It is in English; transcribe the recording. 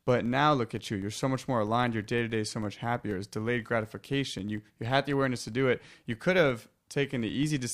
but now look at you you're so much more aligned your day-to-day is so much happier it's delayed gratification you you had the awareness to do it you could have taken the easy